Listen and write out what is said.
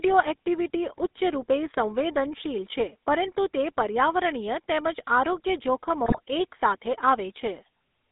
Radioactivity ઉચ્ચરૂપે સંવેદનશીલ છે પરંતુ તે પર્યાવરણીય તેમજ આરોગ્ય જોખમો એક સાથે આવે છે.